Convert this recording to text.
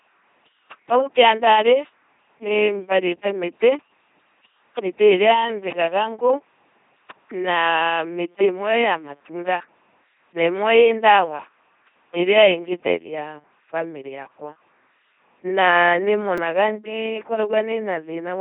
Vau kiandari nimbigite miti miti iria thegaga ngu na miti imwe ya matunda na imwe i ndawa na nimonaga ndi thina